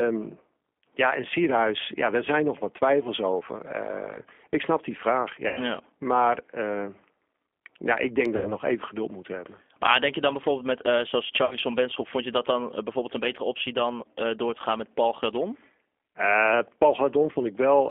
ja, en Sierhuis, ja, daar zijn nog wat twijfels over. ik snap die vraag, ja. ja. Maar ja, ik denk nog even geduld moeten hebben. Maar denk je dan bijvoorbeeld met, uh, zoals son Benschop, vond je dat dan eh, bijvoorbeeld een betere optie dan eh, door te gaan met Paul Gradon? Paul Gladon vond ik wel